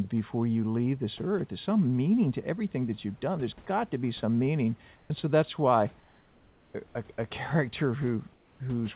before you leave this earth. There's some meaning to everything that you've done. There's got to be some meaning. And so that's why a, a character who whose